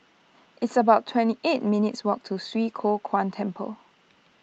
it's about twenty eight minutes' walk to Swee Kow Kuan Temple